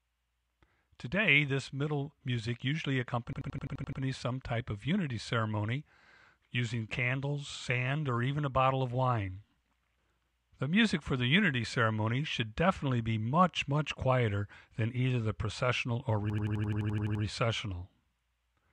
Today, this middle music usually accompanies some type of unity ceremony using candles, sand, or even a bottle of wine. The music for the unity ceremony should definitely be much, much quieter than either the processional or recessional.